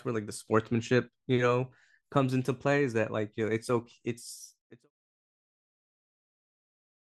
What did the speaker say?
where like the sportsmanship, you know, comes into play is that like you know, it's okay it's it's okay to celebrate the winners too, you know.